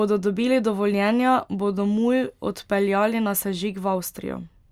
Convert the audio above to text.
bodo dobili dovoljenja, bodo mulj odpeljali na sežig v Avstrijo.